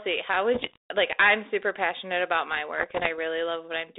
how would you like I'm super passionate about my work and I really love what I'm